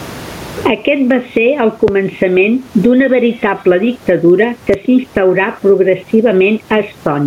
Aquest va ser el començament d'una veritable dictadura que s'instaurà progressivament a Estònia.